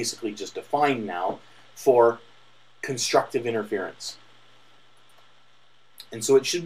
basically just defined now for constructive interference. And so it should